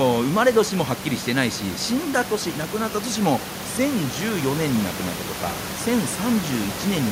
こう、生まれ年もはっきりしてないし、死んだ年、亡くなった年も、1014年に亡くなったとか、1031年に